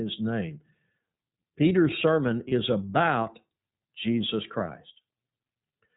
his name. Peter's sermon is about Jesus Christ,